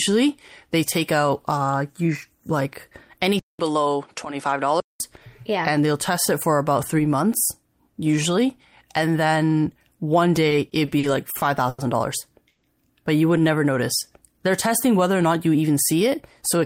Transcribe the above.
usually, they take out uh you like anything below $25. Yeah. And they'll test it for about 3 months usually, and then one day it'd be like $5,000. But you would never notice. They're testing whether or not you even see it, so it